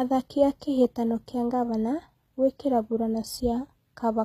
Athaki a kĩ hĩ tahĩ tano kĩ a ngavana gũĩ kĩ ra burana cĩ a 'Kaba